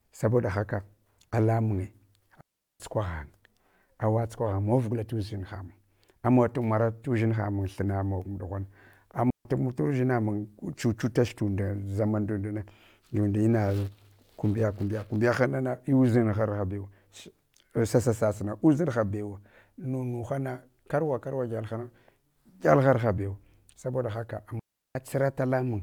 saboda haka damunge tsukwa hang awa tsukwa hang amawaf gla tudʒinha, amawatan mara tu dʒinamawa thana mawa ɗighan. Ama tumtur udʒinamun chuchutach tunda kunbiyah kumbiyah kumbiyah nana uʒin harha bewa, sasa sasna udʒin harha bew. Nunu hana, karwa karwa gyaghalha gyghal harha bew. Saboda haka amawa tsura talamun,